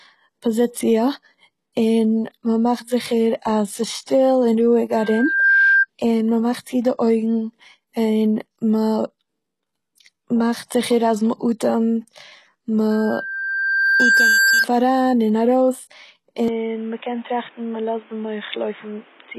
פאזיציע און מ'מאכט זיכער אז ס'שטיל און רואג ארום, און מ'מאכט צו די אויגן און מ'מאכט זיכער אז מ'אטעמט, און מ'אטעמט אריין און ארויס, און מ'קען טראכטן אז מ'לאזט די מח לויפן וואו